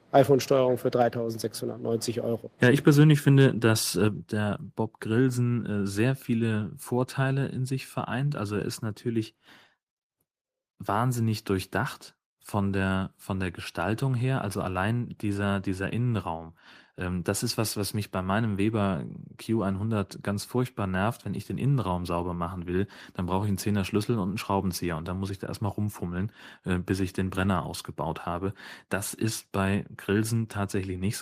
iPhone-Steuerung für 3.690 Euro. Ja, ich persönlich finde, dass äh, der Bob Grilsen äh, sehr viele Vorteile in sich vereint. Also er ist natürlich wahnsinnig durchdacht von der von der Gestaltung her, also allein dieser dieser Innenraum. Ähm, das ist was, was mich bei meinem Weber Q100 ganz furchtbar nervt, wenn ich den Innenraum sauber machen will, dann brauche ich einen Zehner Schlüssel und einen Schraubenzieher und dann muss ich da erstmal rumfummeln, äh, bis ich den Brenner ausgebaut habe. Das ist bei Grillsen tatsächlich nicht